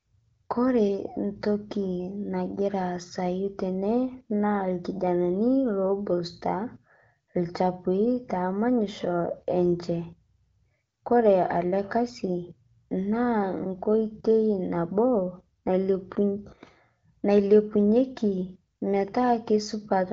Kore ntoki nagiraa aasayu tene naa lkijananii lobosutaa lchapui te manyishoo enchee. Kore ale kazi naa nkoitei naboo nailepunyekii metaa keisupat